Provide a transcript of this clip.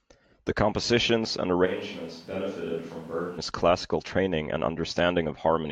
The compositions and arrangements benefited from Burton's classical training and understanding of harmony.